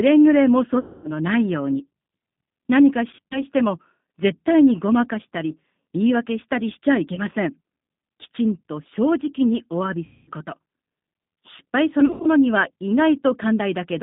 れぐれも粗のないように何か失敗しても絶対にごまかしたり言い訳したりしちゃいけませんきちんと正直にお詫びこと失敗そのものには意外と寛大だけ